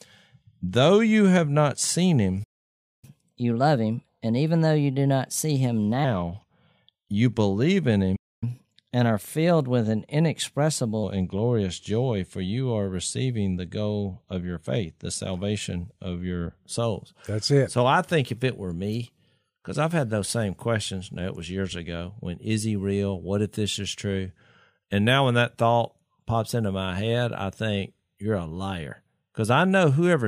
Though you have not seen him, you love him. And even though you do not see him now, you believe in him and are filled with an inexpressible and glorious joy, for you are receiving the goal of your faith, the salvation of your souls. That's it. So I think if it were me, because I've had those same questions. No, it was years ago. When is he real? What if this is true? And now, when that thought pops into my head, I think, you're a liar. Because I know whoever's